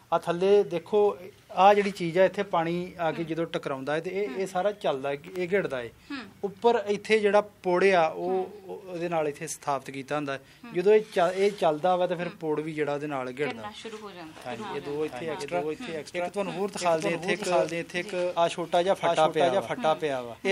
ਆ ਥੱਲੇ ਦੇਖੋ ਆ ਜਿਹੜੀ ਚੀਜ਼ ਆ ਇੱਥੇ ਪਾਣੀ ਆ ਕੇ ਜਦੋਂ ਟਕਰਾਉਂਦਾ ਹੈ ਤੇ ਇਹ ਇਹ ਸਾਰਾ ਚੱਲਦਾ ਹੈ ਇਹ ਘਿੜਦਾ ਹੈ ਉੱਪਰ ਇੱਥੇ ਜਿਹੜਾ ਪੋੜਿਆ ਉਹ ਉਹਦੇ ਨਾਲ ਇੱਥੇ ਸਥਾਪਿਤ ਕੀਤਾ ਹੁੰਦਾ ਜਦੋਂ ਇਹ ਇਹ ਚੱਲਦਾ ਵਾ ਤਾਂ ਫਿਰ ਪੋੜ ਵੀ ਜਿਹੜਾ ਉਹਦੇ ਨਾਲ ਘਿੜਦਾ ਸ਼ੁਰੂ ਹੋ ਜਾਂਦਾ ਹਾਂਜੀ ਇਹ ਦੋ ਇੱਥੇ ਐਕਸਟਰਾ ਇੱਕ ਤੁਹਾਨੂੰ ਹੋਰ ਦਿਖਾਲਦੇ ਇੱਥੇ ਇੱਕ ਆ ਛੋਟਾ ਜਿਹਾ ਫੱਟਾ ਪਿਆ ਵਾ